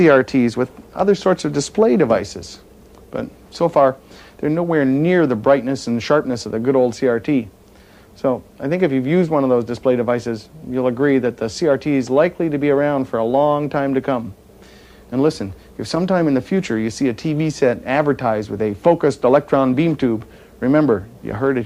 CRTs with other sorts of display devices, but so far, they're nowhere near the brightness and sharpness of the good old CRT. So I think if you've used one of those display devices, you'll agree that the CRT is likely to be around for a long time to come. And listen, if sometime in the future you see a TV set advertised with a focused electron beam tube, remember, you heard it